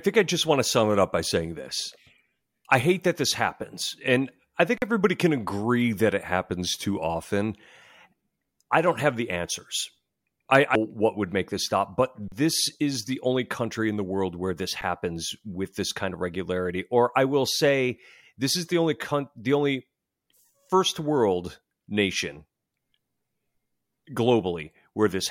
think I just want to sum it up by saying this. I hate that this happens. And I think everybody can agree that it happens too often. I don't have the answers I, I what would make this stop, but this is the only country in the world where this happens with this kind of regularity. Or I will say, this is the only con- the only first world nation globally where this